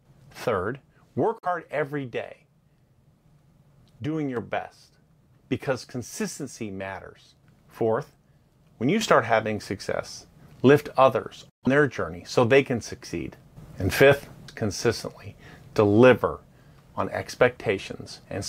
Third, work hard every day, doing your best, because consistency matters. Fourth, when you start having success, lift others their journey so they can succeed. And fifth, consistently deliver on expectations and